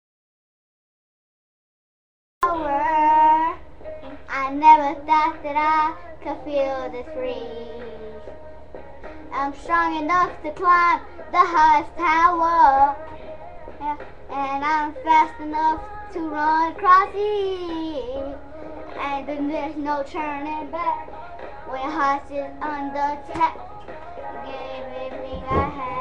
never power. I never thought that I could feel the free. I'm strong enough to climb the highest tower. Yeah. And I'm fast enough to run across sea. And then there's no turning back. When hearts is under attack, give everything I